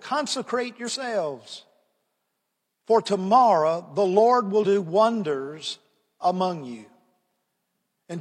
Consecrate yourselves, for tomorrow the Lord will do wonders among you. And